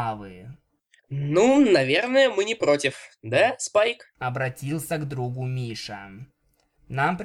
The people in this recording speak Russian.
лавы. Ну, наверное, мы не против, да, Спайк? Обратился к другу Миша. Нам